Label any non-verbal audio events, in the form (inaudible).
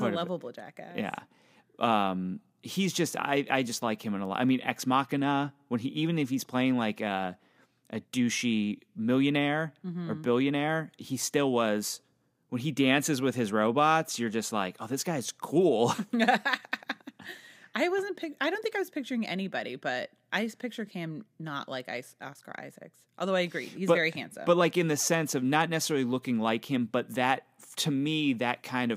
a lovable jackass. Yeah. Um, he's just I, I just like him in a lot. I mean, Ex Machina when he even if he's playing like a a douchey millionaire mm-hmm. or billionaire, he still was when he dances with his robots. You're just like, oh, this guy's cool. (laughs) (laughs) I wasn't. Pic- I don't think I was picturing anybody, but I picture Cam not like Oscar Isaacs. Although I agree, he's but, very handsome. But like in the sense of not necessarily looking like him, but that to me, that kind